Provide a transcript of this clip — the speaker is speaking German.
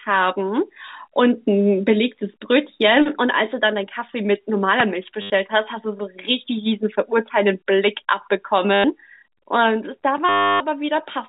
haben und ein belegtes Brötchen. Und als du dann deinen Kaffee mit normaler Milch bestellt hast, hast du so richtig diesen verurteilenden Blick abbekommen. Und da war aber wieder passender